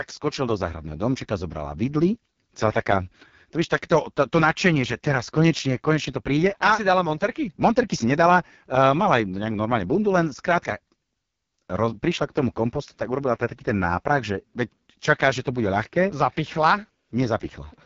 skočil do záhradného domčeka, zobrala vidly, celá taká to vieš, tak to, to, to nadšenie, že teraz konečne, konečne to príde. A, a si dala monterky? Monterky si nedala, uh, mala aj nejak normálne bundu, len skrátka roz, prišla k tomu kompostu, tak urobila taj, taký ten náprach, že veď čaká, že to bude ľahké. Zapichla? Nezapichla.